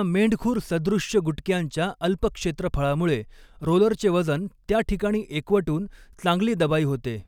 मेंढखुर सदृष्य गुटक्यांच्या अल्प क्षेत्रफळामुळे रोलरचे वजन त्याठिकाणी एकवटून चांगली दबाई होते.